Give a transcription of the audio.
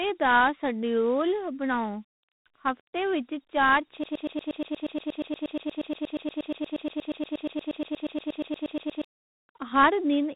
The schedule بناؤ۔ ہفتے وچ چار-چھے ہر دن